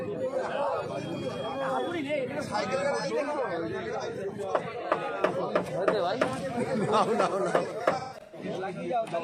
নাও নাও